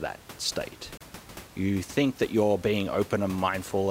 that state. You think that you're being open and mindful